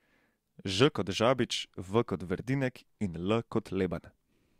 Ž kot Žabič, V kot Verdinek in L kot Leban.